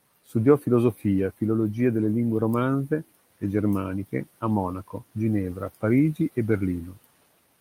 Studiò filosofia, filologia delle lingue romanze e germaniche a Monaco, Ginevra, Parigi e Berlino.